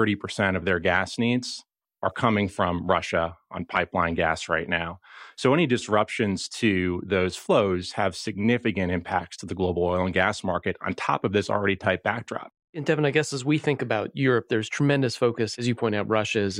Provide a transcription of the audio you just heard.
30% of their gas needs are coming from Russia on pipeline gas right now. So any disruptions to those flows have significant impacts to the global oil and gas market on top of this already tight backdrop. And Devin, I guess as we think about Europe, there's tremendous focus. As you point out, Russia is